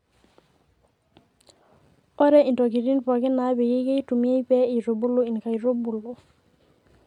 ore intokitin pookin naapiki keitumiae pee eitubulu inkaitubuulu